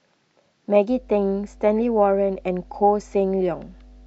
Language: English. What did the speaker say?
Maggie Teng Stanley Warren and Koh Seng Leong